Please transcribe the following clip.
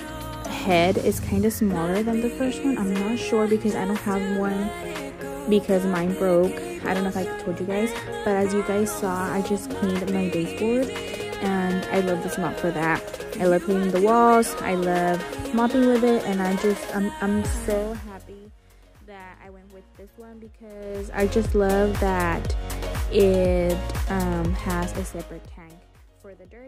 head is kind of smaller than the first one. I'm not sure because I don't have one because mine broke. I don't know if I told you guys, but as you guys saw, I just cleaned my baseboard and I love this mop for that. I love cleaning the walls. I love mopping with it and I just, I'm, I'm so happy that I went with this one because I just love that it um, has a separate tank for the dirty